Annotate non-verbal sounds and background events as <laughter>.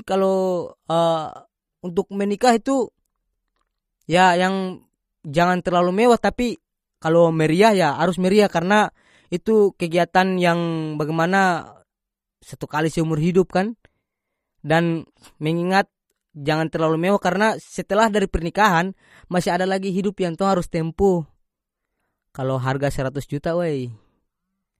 kalo <hesitation> untuk menikah itu yah yang jangan terlalu mewah tapi kalo meriah yah harus meriah karena itu kegiatan yang bagimana satu kali seumur hidup kan dan mengingat jangan terlalu mewah karena setelah dari pernikahan masi ada lagi hidup yang tong harus tempuh kalo harga seratus juta wey